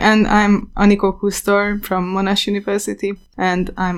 And I'm Aniko Kusztor from Monash University, and I'm